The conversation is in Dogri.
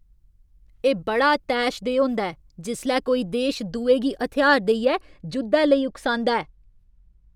एह् बड़ा तैशदेह् होंदा ऐ जिसलै कोई देश दुए गी हथ्यार देइयै जुद्धै लेई उकसांदा ऐ।